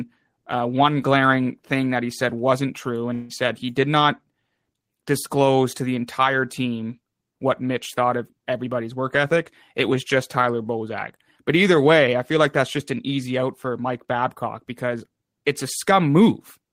uh, one glaring thing that he said wasn't true, and said he did not disclose to the entire team what Mitch thought of everybody's work ethic. It was just Tyler Bozak. But either way, I feel like that's just an easy out for Mike Babcock because it's a scum move.